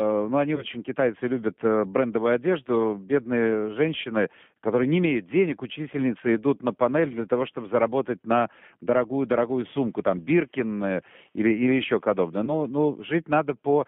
э, ну, они очень, китайцы, любят э, брендовую одежду, бедные женщины, которые не имеют денег, учительницы идут на панель для того, чтобы заработать на дорогую-дорогую сумку, там, Биркин э, или, или еще подобное. Ну, ну, жить надо по